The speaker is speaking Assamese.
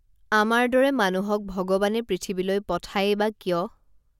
আমাৰ দৰে মানুহক ভগৱানে পৃথিৱীলৈ পঠায়ে বা কিয়